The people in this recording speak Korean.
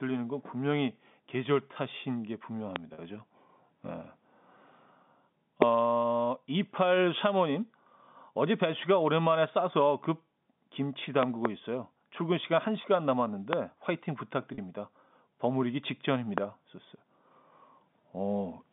들리는 건 분명히 계절 탓인 게 분명합니다. 그죠? 네. 어, 2835님, 어제 배추가 오랜만에 싸서 급 김치 담그고 있어요. 출근 시간 1시간 남았는데 화이팅 부탁드립니다. 버무리기 직전입니다. 썼어요. 어,